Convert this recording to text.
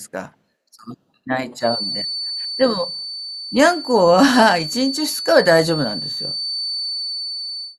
すか。そう泣いちゃうんで。でも、にゃんこは 一日二日は大丈夫なんですよ。